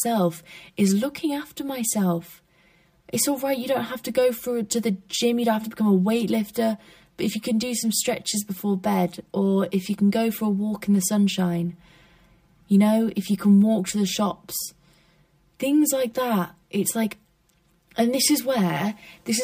myself is looking after myself. It's all right you don't have to go for to the gym you don't have to become a weightlifter but if you can do some stretches before bed or if you can go for a walk in the sunshine you know if you can walk to the shops things like that it's like and this is where this